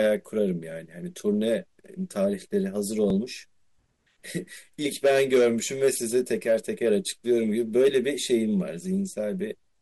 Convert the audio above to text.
hayal kurarım yani. Hani turne e, tarihleri hazır olmuş. İlk ben görmüşüm ve size teker teker açıklıyorum gibi böyle bir şeyim var. Zihinsel bir